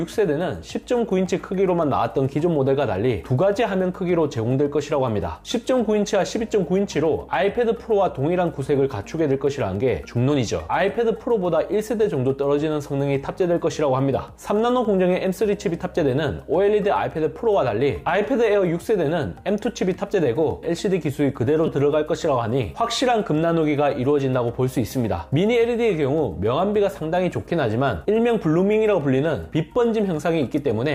6세대는 10.9인치 크기로만 나왔던 기존 모델과 달리 두 가지 화면 크기로 제공될 것이라고 합니다. 10.9인치와 12.9인치로 아이패드 프로와 동일한 구색을 갖추게 될 것이라는 게 중론이죠. 아이패드 프로보다 1세대 정도 떨어지는 성능이 탑재될 것이라고 합니다. 3나노 공정의 M3 칩이 탑재되는 OLED 아이패드 프로와 달리 아이패드 에어 6세대는 M2 칩이 탑재되고 LCD 기술이 그대로 들어갈 것이라고 하니 확실한 급나누기가 이루어진다고 볼 수 있습니다. 미니 LED의 경우 명암비가 상당히 좋긴 하지만 일명 블루밍이라고 불리는 빛번짐 현상이 있기 때문에